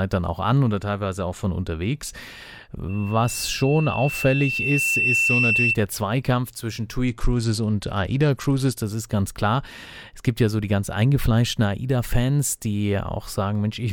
dann auch an oder teilweise auch von unterwegs. Was schon auffällig ist, ist so natürlich der Zweikampf zwischen TUI Cruises und AIDA Cruises, das ist ganz klar. Es gibt ja so die ganz eingefleischten AIDA-Fans, die auch sagen, Mensch, ich